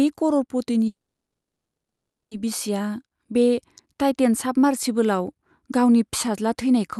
बे कर'रपटिनि बिसिआ बे टाइटेन साबमार्सिबोलआव गावनि फिसाज्ला थैनायखौ